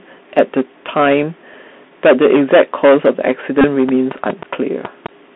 at the time but the exact cause of the accident remains unclear